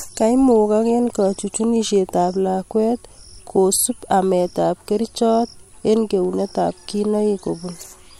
Koimugak eng� kachuchunisiet ab lakwet kosum ameet ab kerchoot and geunet ab kinaik kobun